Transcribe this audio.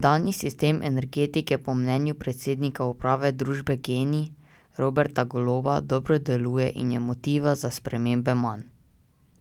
Sedanji sistem energetike po mnenju predsednika uprave družbe Gen I Roberta Goloba dobro deluje in je motiva za spremembe manj.